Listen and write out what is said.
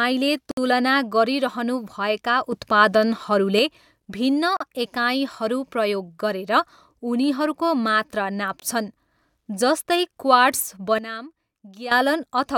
तपाईँले तुलना गरिरहनुभएका उत्पादनहरूले भिन्न एकाइहरू प्रयोग गरेर उनीहरूको मात्रा नाप्छन्, जस्तै क्वार्ट्स बनाम ग्यालन